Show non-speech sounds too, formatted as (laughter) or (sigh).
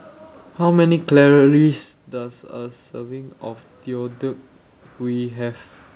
How Many Calories Does A Serving of (noise) Deodeok Gui Have